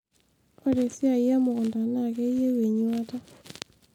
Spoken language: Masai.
ore esiai emukunta naa keyieu enyuata